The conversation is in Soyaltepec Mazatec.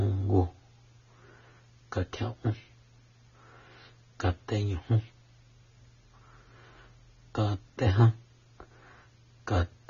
katjia'ún kateñujú katejan